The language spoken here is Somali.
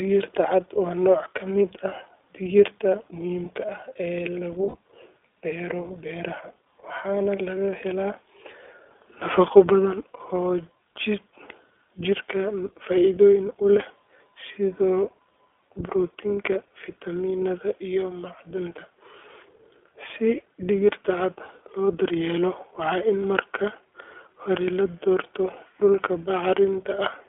Digirta caad wa noc kamid ah digirta muxiim ah oo lagubero beraha, wahana lagahela nafago badan oo jirka faidoyin uleh sidha protein, vitamins iyo macdanta, si digirta caad lodaryelo waxa in marka hore ladorto dulka bacrinta ah